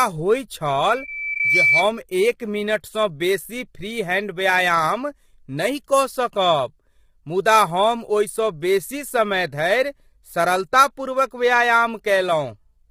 होइत छल जे हम एक मिनटसँ बेसी फ्री हैंड व्यायाम नहि कऽ सकब, मुदा हम ओहिसँ बेसी समय धरि सरलतापूर्वक व्यायाम कयलहुँ।